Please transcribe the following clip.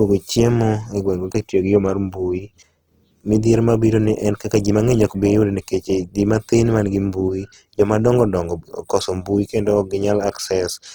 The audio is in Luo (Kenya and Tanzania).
chiemo e gweng' kitiyo gi yoo mar mbui, midhiero mabiro en ni kaka jii mang'eny ok biyudo nikech jii mathin man gi mbui joma dong'o dong'o okoso mbui kendo ok gi nyal access